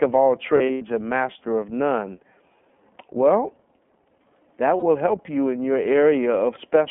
of all trades and master of none. Well, that will help you in your area of